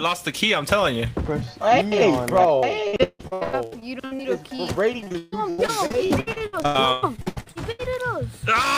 lost the key. I'm telling you. Press hey, e bro. Hey, hey bro. you don't need a it's key. Rating this kill him! Kill him! He baited us. Uh, kill him! He baited us. Ah,